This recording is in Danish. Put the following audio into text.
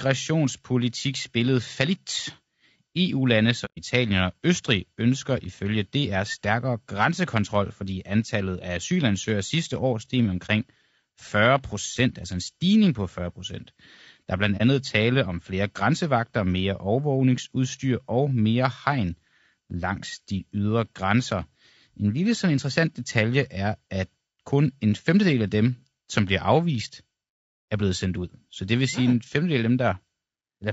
migrationspolitik spillet falit? EU-lande som Italien og Østrig ønsker ifølge DR stærkere grænsekontrol, fordi antallet af asylansøgere sidste år steg med omkring 40 procent, altså en stigning på 40 procent. Der er blandt andet tale om flere grænsevagter, mere overvågningsudstyr og mere hegn langs de ydre grænser. En lille sådan interessant detalje er, at kun en femtedel af dem, som bliver afvist, er blevet sendt ud. Så det vil sige, en femtedel af dem, der, eller